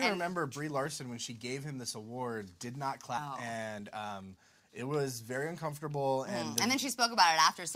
and remember, Brie Larson, when she gave him this award, did not clap No. And... Um, it was very uncomfortable, hmm. and mm. the and then she spoke about it after,